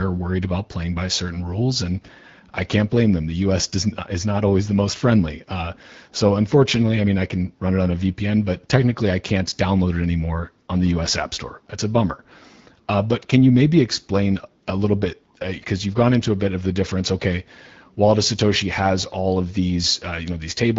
worried about playing by certain rules and. I can't blame them. The U.S. Not, is not always the most friendly. Uh, so unfortunately, I mean, I can run it on a VPN, but technically, I can't download it anymore on the U.S. App Store. That's a bummer. Uh, but can you maybe explain a little bit because uh, you've gone into a bit of the difference? Okay, Wallet of Satoshi has all of these, uh, you know, these tables,